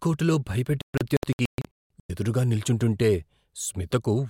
కోర్టులో భయపెట్టే ప్రత్యర్థికి ఎదురుగా నిల్చుంటుంటే స్మితకు